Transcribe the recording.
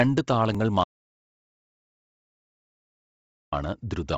രണ്ട് താളങ്ങൾ ദ്രുതം.